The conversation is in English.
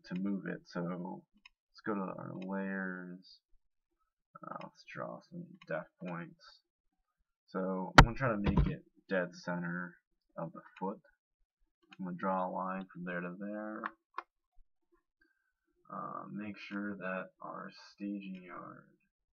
to move it. So let's go to our layers. Uh, let's draw some depth points. So I'm going to try to make it dead center of the foot. I'm going to draw a line from there to there. Uh, make sure that our staging yard